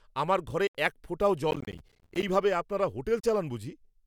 আমার ঘরে এক ফোঁটাও জল নেই! এই ভাবে আপনারা হোটেল চালান বুঝি?